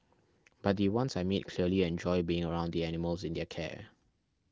but the ones I meet clearly enjoy being around the animals in their care